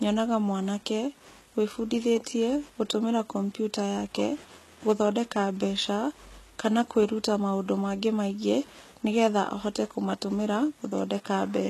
nyonaga mwanake wĩbundithĩtie gũtũmĩra kompiuta yake, gũthondeka mbeca kana kwĩruta maũndũ maũndũ mangĩ maingĩ nĩgetha ahote kũmatũmĩra gũthondeka mbeca.